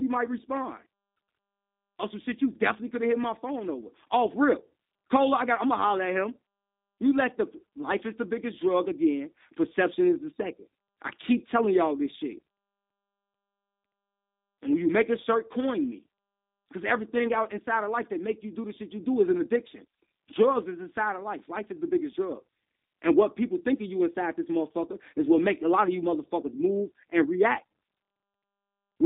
might respond. Also, oh, shit, you definitely could have hit my phone over. Off rip. Cola, I got, I'm gonna holler at him. You let the life is the biggest drug again, perception is the second. I keep telling y'all this shit. And when you make a shirt, coin me. Because everything out inside of life that make you do the shit you do is an addiction. Drugs is inside of life. Life is the biggest drug. And what people think of you inside this motherfucker is what make a lot of you motherfuckers move and react